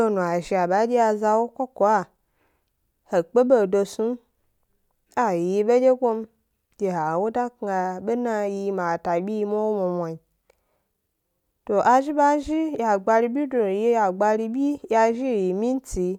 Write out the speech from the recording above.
a ga zhi a ba dyi aza 'wo, ko kwa he kpe bedo snu m, a yi bedyegoyi m ke ha 'wo da kna ya, bena yi makata byi yi mwa wo mwamwa n, to a zhi ba zhi yi agbaribyido, yi agbaribyi ya zhi yi yi minti yi,